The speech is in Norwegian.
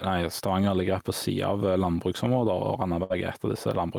nei Stavanger ligger rett på sia av landbruksområder, og Randaberg er ett av disse